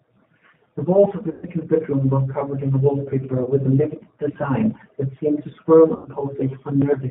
The walls of the second bedroom were covered in a wallpaper with a livid design that seemed to swirl pulsate unnervingly.